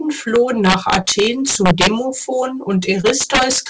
flohen nach Athen zu Demophon und Eurystheus